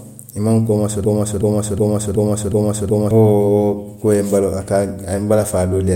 i maŋ kooma soto woo wo kuo ye n baloo a ka a ye n balafaa doolu ye